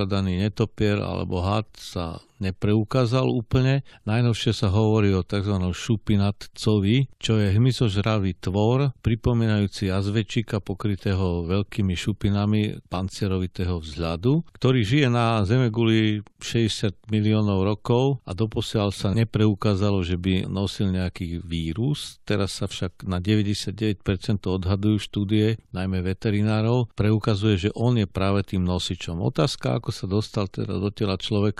netopier alebo had sa nepreukázal úplne. Najnovšie sa hovorí o tzv. šupinatcovi, čo je hmyzožravý tvor, pripomínajúci jazvečíka pokrytého veľkými šupinami pancierovitého vzhľadu, ktorý žije na Zemeguli 60 miliónov rokov a doposiaľ sa nepreukázalo, že by nosil nejaký vírus. Teraz sa však na 99% odhadujú štúdie, najmä veterinárov, preukazuje, že on je práve tým nosičom. Otázka, ako sa dostal teda do tela človeka,